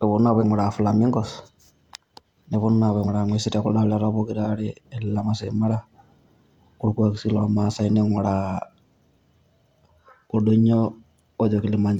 eponu aapuo aing'uraa Flamingos neponu aapuo aing'uraa ing'uesin tekuldo aleta pokira aare leMasai Mara orkuak sii lormasae oldoinyio le Kilimanjaro